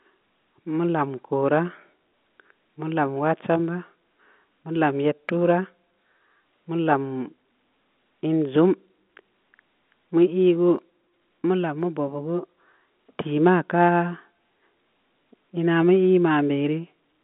mu lam koraa, mu lam wad chamba, mu lam yed tuu raa, mu lam inn zuum, mu ii geu, mu lam mu bob ya gu, tii maa kaa inaa mu yii man beh rii,